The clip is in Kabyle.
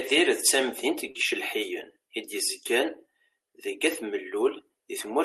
Agadir d tamdint n yicelḥiyen i d-yezgan deg At Mellul di tmurt